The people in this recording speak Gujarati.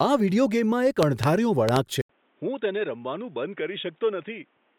આ વિડિયો ગેમમાં એક અણધાર્યો વળાંક છે. હું તેને રમવાનું બંધ કરી શકતો નથી!